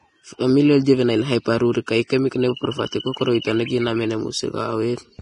Familial juvenile hyperuricaemic nephropathy ko koroito nekinome nemusee koweet